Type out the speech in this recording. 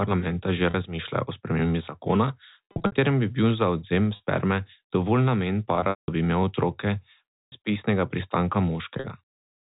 parlamenta že razmišljajo o spremembi zakona, po katerem bi bil za odvzem sperme dovolj namen para, da bi imel otroke, brez pisnega pristanka moškega.